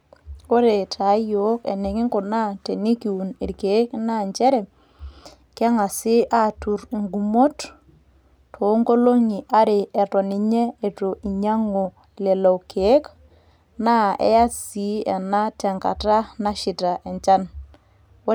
ore taa yiok enikingunaa tenikiun irkeek naa nchere keng'asi aaturr ingumot toonkolong'i are eton ninye eitu iny'iang'u lelo keek naa iyas sii ena tenkata nashaita enchan